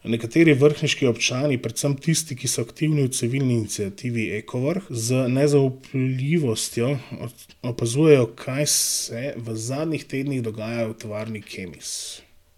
Nekateri vrhniški občani, predvsem tisti, ki so aktivni v civilni iniciativi Ekovrh, z nezaupljivostjo opazujejo, kaj se v zadnjih tednih dogaja v tovarni Kemis.